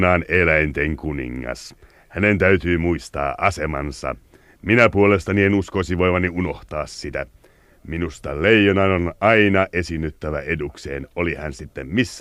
on eläinten kuningas. Hänen täytyy muistaa asemansa. Minä puolestani en uskoisi voivani unohtaa sitä. Minusta leijonan on aina esiinnyttävä edukseen, oli hän sitten missä